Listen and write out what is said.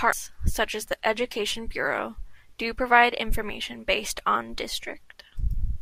departments, such as the Education Bureau, do provide information based on district.